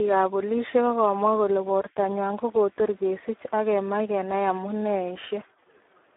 kap polishek kokamwa kole bortanywan kokotor kesich ak agemach kenaiamuneishek.